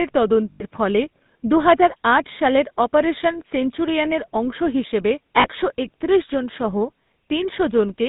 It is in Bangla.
তদন্তের ফলে দুহাজার আট সালের অপারেশন সেঞ্চুরিয়ানের অংশ হিসেবে একশো একত্রিশজন সহ তিনশোজনকে